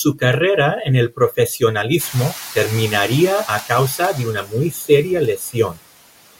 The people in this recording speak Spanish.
Su carrera en el profesionalismo terminaría a causa de una muy seria lesión.